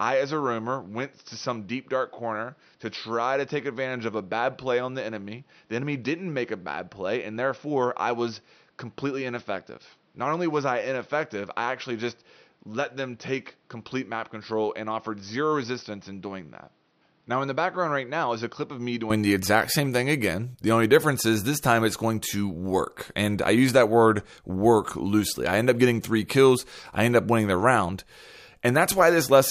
I, as a roamer, went to some deep dark corner to try to take advantage of a bad play on the enemy. The enemy didn't make a bad play, and therefore I was completely ineffective. Not only was I ineffective, I actually just let them take complete map control and offered zero resistance in doing that. Now in the background right now is a clip of me doing the exact same thing again. The only difference is this time it's going to work. And I use that word work loosely. I end up getting three kills. I end up winning the round. And that's why this lesson